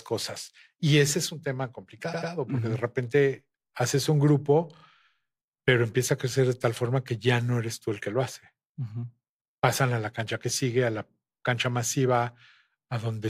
cosas. Y ese es un tema complicado, porque de repente haces un grupo, pero empieza a crecer de tal forma que ya no eres tú el que lo hace pasan a la cancha que sigue, a la cancha masiva, a donde